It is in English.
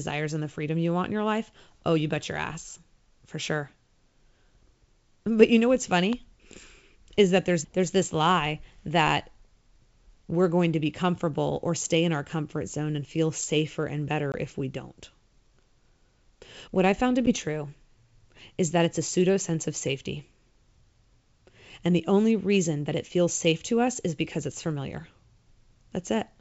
desires and the freedom you want in your life? Oh, you bet your ass, for sure. But you know what's funny is that there's there's this lie that we're going to be comfortable or stay in our comfort zone and feel safer and better if we don't. What I found to be true is that it's a pseudo sense of safety. And the only reason that it feels safe to us is because it's familiar. That's it.